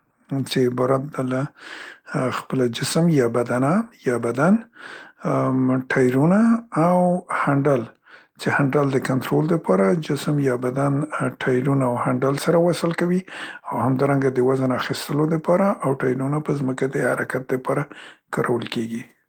څې عبارت ده له خپله جسم یا بدنه یا بدن، ام ټایرونه او هنډل چې هنډل د کنترول دپاره، جسم یا بدن ټایرونه او هنډل سره وصل کوي او همدارنګه د وزن د اخیستلو دپاره او ټایرونه په ځمکه د حرکت دپاره کارول کیږي.